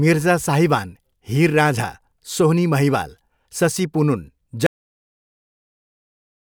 Mirza Sahiban, Heer Ranjha, Sohni Mahiwal, Sassi Punnun,